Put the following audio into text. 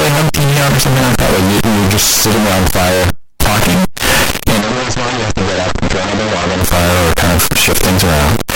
have a TV on or something like that. Like you, you're just sitting around the fire talking. And every once in a while, you have to get up and throw another log on the fire or kind of shift things around.